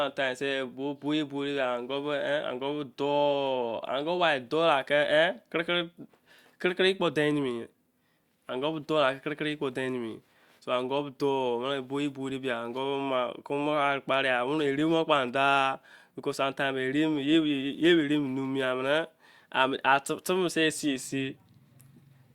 bou ye anger dooh, ango mic doo ere kpo an tab. ante- bese sei si